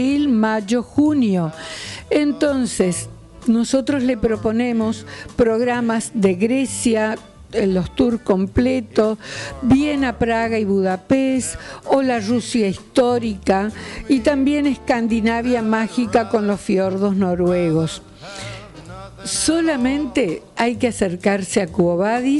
abril, mayo, junio. Entonces, nosotros le proponemos programas de Grecia, los tours completos, a Praga y Budapest, o la Rusia histórica, y también Escandinavia mágica con los fiordos noruegos. Solamente hay que acercarse a Cuobadis,